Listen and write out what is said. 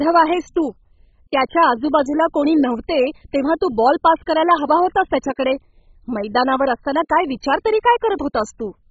आहेस तू. त्याच्या आजूबाजूला कोणी नव्हते तेव्हा तू बॉल पास करायला हवा होतास त्याच्याकडे. मैदानावर असताना काय विचार तरी काय करत होतास तू?